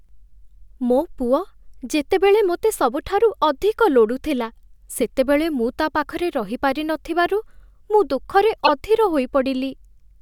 ମୋ ପୁଅ ଯେତେବେଳେ ମୋତେ ସବୁଠାରୁ ଅଧିକ ଲୋଡ଼ୁଥିଲା, ସେତେବେଳେ ମୁଁ ତା' ପାଖରେ ରହିପାରି ନଥିବାରୁ ମୁଁ ଦୁଃଖରେ ଅଧୀର ହୋଇପଡ଼ିଲି।